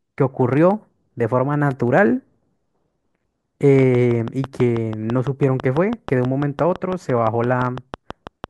que ocurrió de forma natural eh, y que no supieron qué fue, que de un momento a otro se bajó la,